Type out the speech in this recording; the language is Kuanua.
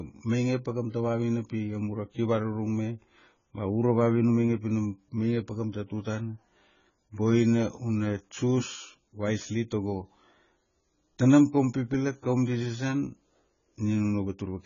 mainge pa kaum ta vavina pi amura ki varurung me ba u ra vavina u mainge pi na mainge pa kaum ta tutana, boina una choose wisely tago tanam koum pipilak, koum decision nina u vatur vake